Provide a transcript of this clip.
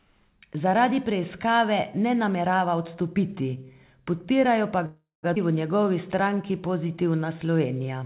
Zaradi preiskave ne namerava odstopiti, podpirajo pa ga v njegovi stranki Pozitivna Slovenija.